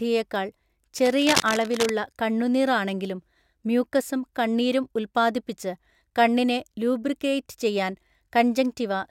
ഗ്രന്ഥിയേക്കാൾ ചെറിയ അളവിലുള്ള കണ്ണുനീർ ആണെങ്കിലും മ്യൂക്കസും കണ്ണീരും ഉത്പാദിപ്പിച്ച് കണ്ണിനെ ലൂബ്രിക്കേറ്റ് ചെയ്യാൻ കൺജങ്ക്റ്റിവ